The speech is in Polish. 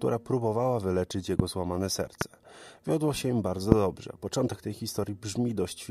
która próbowała wyleczyć jego złamane serce. Wiodło się im bardzo dobrze. Początek tej historii brzmi dość